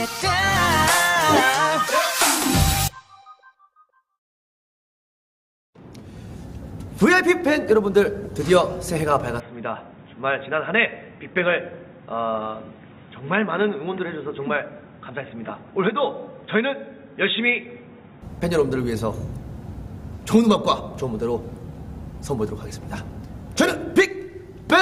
VIP 팬 여러분들 드디어 새해가 밝았습니다. 정말 지난 한 해 빅뱅을 어, 정말 많은 응원들 해줘서 정말 감사했습니다. 올해도 저희는 열심히 팬 여러분들을 위해서 좋은 음악과 좋은 무대로 선보도록 하겠습니다. 저는 빅뱅!